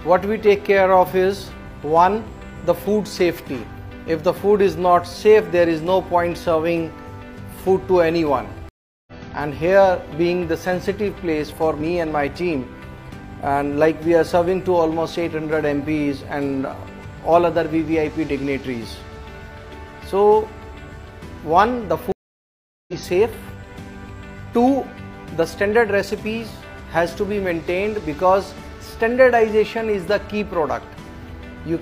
What we take care of is one the food safety. If the food is not safe, there is no point serving food to anyone. And here being the sensitive place for me and my team, and like we are serving to almost 800 MPs and all other VVIP dignitaries. So, one, the food safe. Two, the standard recipes has to be maintained because standardization is the key product you